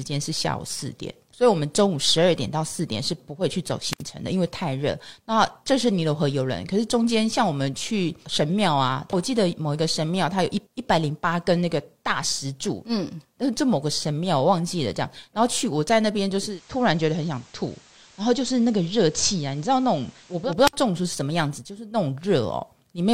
间是下午四点。所以，我们中午十二点到四点是不会去走行程的，因为太热。那这是尼罗河游轮，可是中间像我们去神庙啊，我记得某一个神庙它有一一百零八根那个大石柱，嗯，但是这某个神庙我忘记了。这样，然后去我在那边就是突然觉得很想吐，然后就是那个热气啊，你知道那种我不知道中暑是什么样子，就是那种热哦，你没